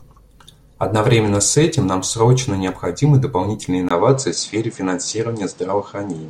Одновременно с этим нам срочно необходимы дополнительные инновации в сфере финансирования здравоохранения.